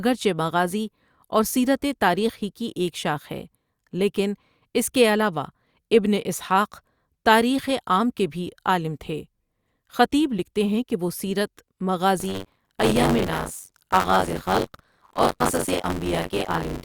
اگرچہ مغازی اورسیرت تاریخ ہی کی ایک شاخ ہے، لیکن اس کے علاوہ ابن اسحٰق تاریخ عام کے بھی عالم تھے، خطیب لکھتے ہیں کہ وہ سیرت، مغازی، ایام ناس، آغاز خلق اورقصص انبیاء کے عالم